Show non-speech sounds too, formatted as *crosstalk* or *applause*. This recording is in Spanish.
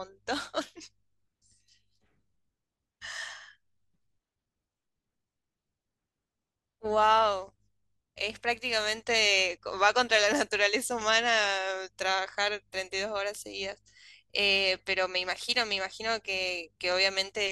montón. *laughs* ¡Wow! Es prácticamente, co- va contra la *laughs* naturaleza humana trabajar 32 horas seguidas. Eh, pero me imagino, me imagino que, que obviamente